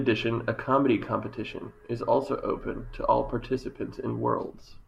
addition, a comedy competition is also open to all participants in Worlds.